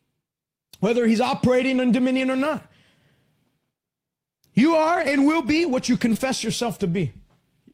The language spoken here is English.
Whether he's operating in dominion or not. You are and will be what you confess yourself to be.